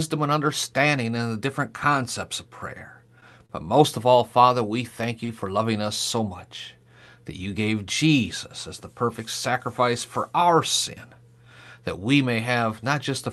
and understanding in the different concepts of prayer. But most of all, Father, we thank you for loving us so much that you gave Jesus as the perfect sacrifice for our sin, that we may have not just the